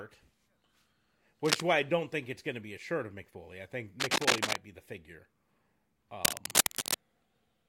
which is why I don't think it's going to be a shirt of Mick Foley. I think Mick Foley might be the figure. Um,